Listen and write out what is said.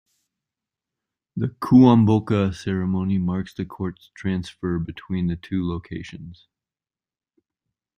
The Kuomboka ceremony marks the court's transfer between the two locations.